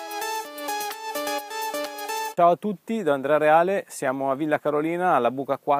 Ciao a tutti, da Andrea Reale, siamo a Villa Carolina alla buca 4